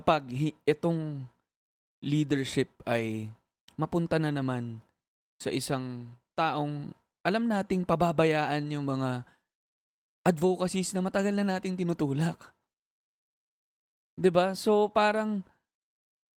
kapag hi- itong leadership ay mapunta na naman sa isang taong alam nating pababayaan yung mga advocacies na matagal na nating tinutulak. 'Di ba? So parang